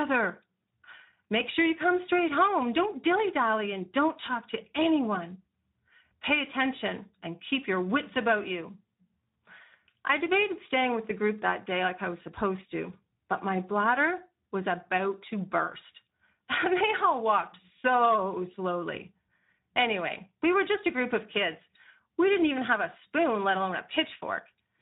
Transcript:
together. Make sure you come straight home. Don't dilly dally and don't talk to anyone. Pay attention and keep your wits about you. I debated staying with the group that day like I was supposed to, but my bladder was about to burst. And they all walked so slowly. Anyway, we were just a group of kids. We didn't even have a spoon, let alone a pitchfork.